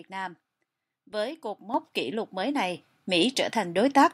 Việt Nam. Với cột mốc kỷ lục mới này, Mỹ trở thành đối tác